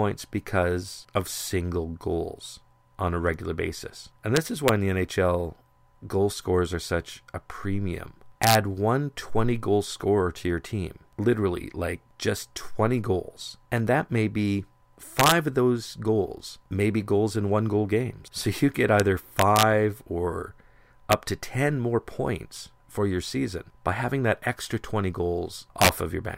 points because of single goals on a regular basis. And this is why in the NHL goal scores are such a premium add one 20 goal scorer to your team. Literally, like just 20 goals. And that may be five of those goals, maybe goals in one goal games. So you get either five or up to 10 more points for your season by having that extra 20 goals off of your